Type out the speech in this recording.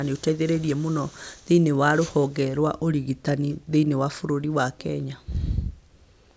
nĩũteithĩrĩirie mũno thĩiniĩ wa rũhonge rwa ũrigitani thĩiniĩ wa bũrũri wa Kenya.